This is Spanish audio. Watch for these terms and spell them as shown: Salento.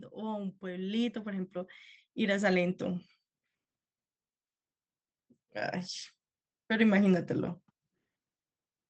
O un pueblito, por ejemplo, ir a Salento. Ay, pero imagínatelo.